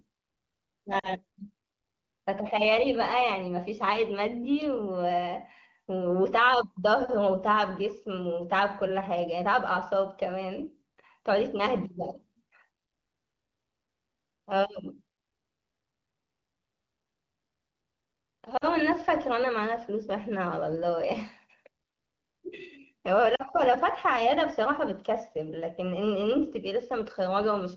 فتخيلي بقى يعني مفيش عائد مادي و... وتعب ظهر وتعب جسم وتعب كل حاجة يعني تعب أعصاب كمان تقعدي تنهدي بقى اه هو الناس فاكرة أنا معانا فلوس واحنا على الله يعني هو لو لو فاتحة عيادة بصراحة بتكسب لكن إن, إن أنت تبقي لسه متخرجة ومش